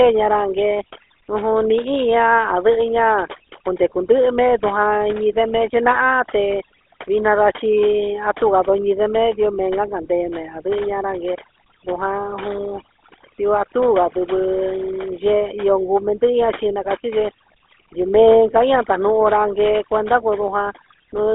tee a ranguee ujun ni ian a vehe a cundecu ndihi me ndu jaa mee yenahan tee vina vachi a tuvi a remedio mena candee nia a via nanguee a iyo a tuva andivɨ yee cumandihi ti na cachi yee yimee ca ian un ran yee cuahan ndava rujan